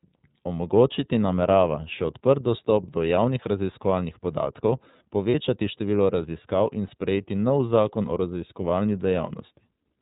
Omogočiti namerava še odprt dostop do javnih raziskovalnih podatkov, povečati število raziskav in sprejeti nov zakon o raziskovalni dejavnosti.